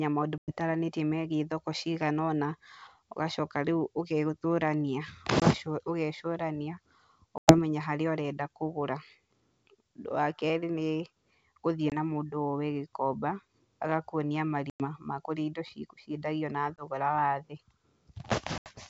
maũndo mataranĩirio megiĩ thoko cigana ona, ũgacoka rĩũ ũgecũrania, ũkamenya harĩa ũrenda kũgũra. Wakerĩ nĩ, gũthiĩ na mũndũ ũĩ Gĩkomba, agakuonia marima ma kũrĩa indo ciendagio na thogora wa thĩ.